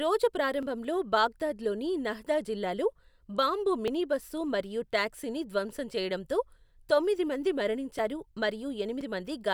రోజు ప్రారంభంలో, బాగ్దాద్లోని నహ్దా జిల్లాలో బాంబు మినీబస్సు మరియు టాక్సీని ధ్వంసం చేయడంతో, తొమ్మిది మంది మరణించారు మరియు ఎనిమిది మంది